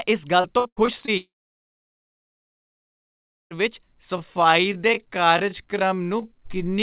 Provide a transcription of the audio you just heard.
ਇਸ ਗੱਲ ਤੋਂ ਖੁਸ਼ ਸੀ ਵਿੱਚ ਸਫ਼ਾਈ ਦੇ ਕਾਰਜਕ੍ਰਮ ਨੂੰ ਕਿੰਨੀ